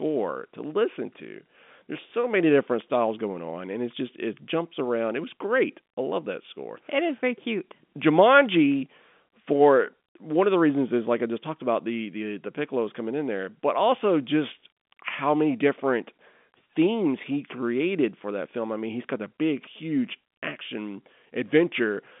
score to listen to. There's so many different styles going on, and it's just it jumps around. It was great. I love that score. It is very cute. Jumanji, for one of the reasons is like I just talked about the the the piccolos coming in there, but also just how many different themes he created for that film. I mean, he's got the big, huge action adventure,